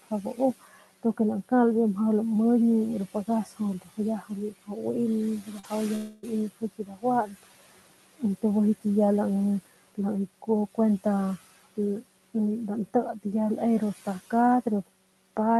mjau bau tu lankal mjau lamiñ ru pagas mjau gauin ki dajuajanat y ya lang lang kuent lantit ru stakat ru dapay